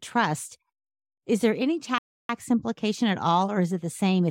trust, is there any tax implication at all, or is it the same